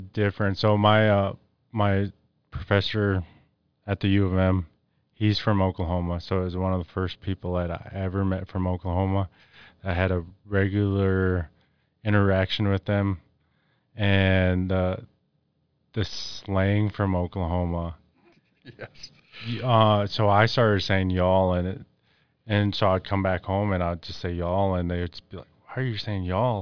different. So my uh, my professor at the U of M he's from Oklahoma, so it was one of the first people that I ever met from Oklahoma. I had a regular interaction with them, and uh, the slang from Oklahoma. Yes. Uh, so I started saying y'all, and it, and so I'd come back home and I'd just say y'all, and they'd be like, "Why are you saying y'all?"